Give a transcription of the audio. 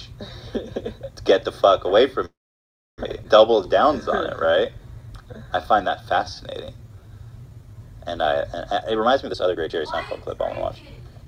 Get the fuck away from me. double downs on it, right? I find that fascinating. And I, and I, it reminds me of this other great Jerry Seinfeld clip I want to watch.